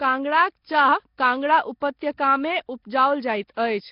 कांगड़ाक चाह कांगड़ा उपत्यकामे उपजाओल जाइत अछि।